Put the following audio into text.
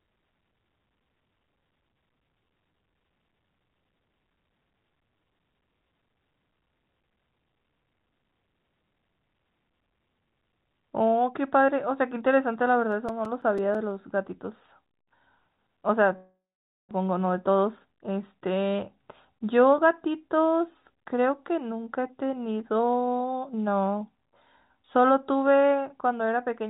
Oh, qué padre. O sea, qué interesante, la verdad, eso no lo sabía de los gatitos. O sea, supongo, no de todos. Este, yo gatitos creo que nunca he tenido, no. Solo tuve cuando era